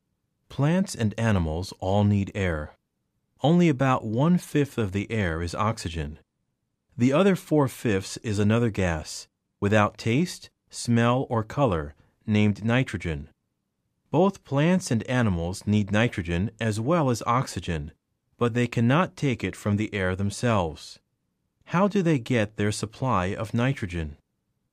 Plants and animals all need air. Only about one fifth of the air is oxygen. The other four fifths is another gas, without taste, smell, or color, named nitrogen. Both plants and animals need nitrogen as well as oxygen, but they cannot take it from the air themselves. How do they get their supply of nitrogen?